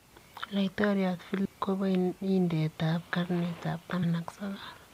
Laitoriat Philippe koo bo indet ab karnet ab 19.